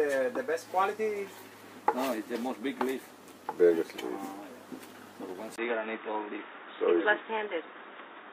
the, the best quality? No, it's the most big leaf. Biggest leaf. Oh, yeah. For one cigar, I leaf. So he's, he's left-handed.